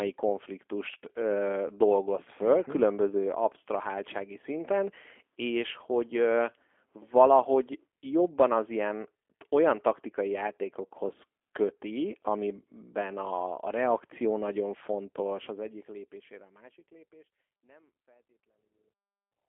konfliktust ö, dolgoz föl, uh-huh. különböző absztraháltsági szinten, és hogy ö, valahogy jobban az ilyen olyan taktikai játékokhoz köti, amiben a, a reakció nagyon fontos, az egyik lépésére a másik lépés, nem feltétlenül a,